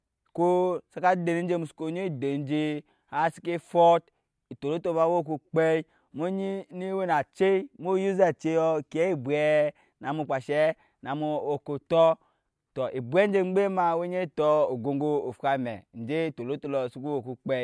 ke sa den je musu ku nyi den eje har seki efɔt otolo tolos owe oŋke okpɛi don eni ewe na cei mu using aceis kyee ebwee na mu kpaa enshɛɛ na mu ku tɔ tɔ ebwe enje emgbem ma onyi tɔk ogɔŋ ŋgɔ efwa amɛ ende otlolto suku owe ɔku kpei